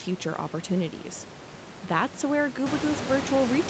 future opportunities. That's where Gubagoo's virtual